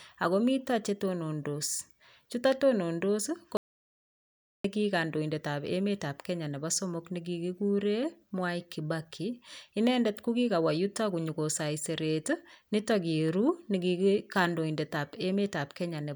ako mito che tunundos, chuto tunundos, neki kandoindetab emet Kenya nebo somok nekikuure Mwai Kibaki, inendet ko kikawa yuto konyoko saiseret nito kiiru neki kandoindetab emetab Kenya